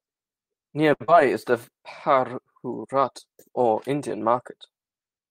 Nearby is the Phahurat or Indian market.